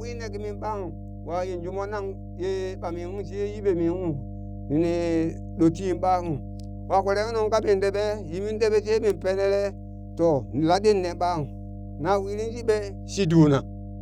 ɓwi ne kimi ɓan wa yanju mon nang ye ɓami sheye yiɓemihung ni ne ɗoti ɓanghu wa kwere kung nungka min ɗeɓe yimin ɗeɓe she min penele to latɗi ne ɓang na wili shiɓe? shi duna,